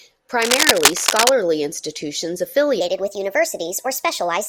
Primarily scholarly institutions affiliated with universities or specialized